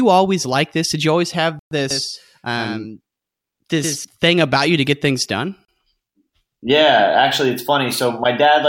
always like this? Did you always have this um, this thing about you to get things done? Yeah, actually, it's funny. So my dad